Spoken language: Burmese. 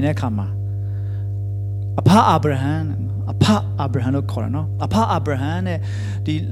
တဲ့အခါမှာအဖအာဗြဟံအဖအာဗြဟံလို့ခေါ်တယ်နော်အဖအာဗြဟံနဲ့ဒီ